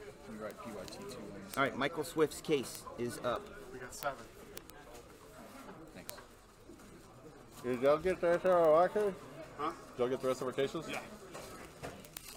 You write PYT2. All right, Michael Swift's case is up. We got seven. Thanks. Did y'all get the rest of our lockers? Huh? Did y'all get the rest of our cases? Yeah.